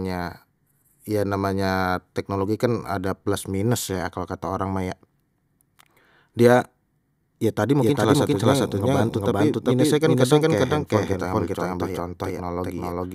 namanya ya namanya teknologi kan ada plus minus ya kalau kata orang mah ya, dia ya tadi mungkin salah satunya ngebantu tapi minusnya kan kadang kayak handphone kita ambil contoh ya, teknologi ya